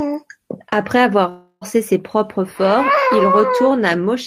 Après avoir renforcé ses propres forts, il retourne à